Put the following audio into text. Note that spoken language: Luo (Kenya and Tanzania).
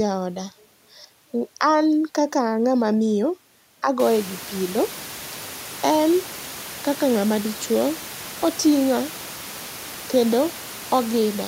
jaoda. An kaka a ngama miyo agoye gi pillow en kaka ngama dichuo, otinga kendo ogida.